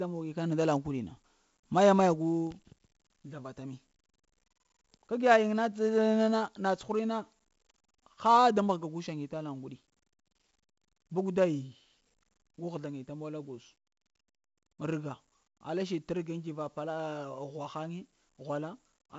da moni nda la uŋguɗi na ma-maya gu zlavata mi kag yayiŋ na dza, dza na na cuhura yiŋ na, haa gu da mahga gu shanita la ŋgudi. Bug dai gu ghuzla ŋyita mol a goz. Rəga alasiɗ t’ rəga ŋ t'va pala ah ah gwa ha ŋe ghwa la,